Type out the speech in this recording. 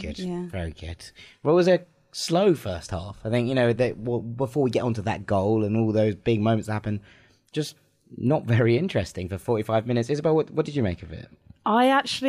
good. Yeah. Very good. What was a slow first half. I think you know that well, before we get onto that goal and all those big moments happen, just not very interesting for 45 minutes. Isabel, what, what did you make of it? I actually,